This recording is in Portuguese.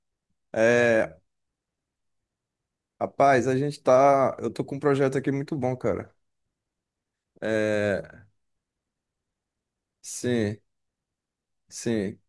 É, rapaz, a gente tá. Eu tô com um projeto aqui muito bom, cara. É, sim, sim.